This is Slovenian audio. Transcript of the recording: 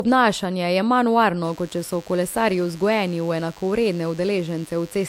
obnašanje je manj varno, kot če so kolesarji vzgojeni v enakovredne udeležence v